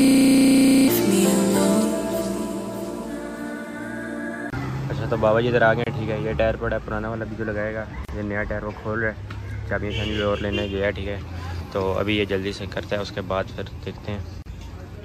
me alone अच्छा तो बाबा जी इधर आ गए ठीक है ये टायर पड़ा पुराना वाला भी जो तो लगाएगा ये नया टायर वो खोल रहा है चाबी शाबी और लेने गया ठीक है तो अभी ये जल्दी से करता है उसके बाद फिर देखते हैं